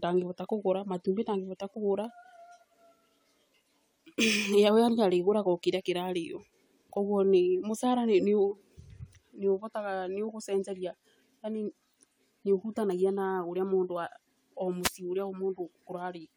ndagĩhota kũgũra, matumbi ndangĩhota kũgũra, rĩrĩa we arĩhotaga kũgũra okĩrĩa kĩrarĩo, kwoguo mũcara nĩũgũcenjia yaani nĩũhutanagia na ũrĩa mũndũ kũrarĩo.